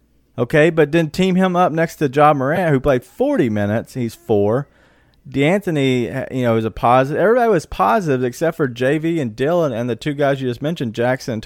Okay, but then team him up next to Ja Morant, who played 40 minutes. He's four. De'Anthony, you know, was a positive. Everybody was positive except for JV and Dillon and the two guys you just mentioned, Jackson and